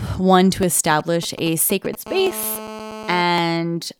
one to establish a sacred space and